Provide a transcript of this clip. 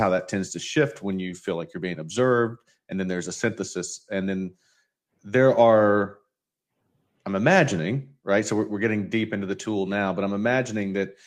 how that tends to shift when you feel like you're being observed. And then there's a synthesis. And then there are I'm imagining, right? So we're, we're, getting deep into the tool now, but I'm imagining that